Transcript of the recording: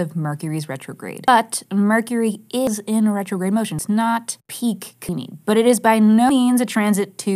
of Mercury's retrograde. But Mercury is in retrograde motion, it's not peak Cazimi, but it is by no means a transit to